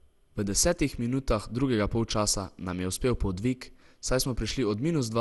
V desetih minutah drugega polčasa nam je uspel podvig, saj smo prišli od minus